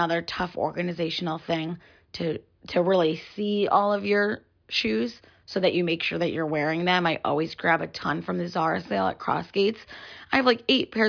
another tough organizational thing to to really see all of your shoes so that you make sure that you're wearing them. I always grab a ton from the Zara sale at Crossgates. I have like eight pairs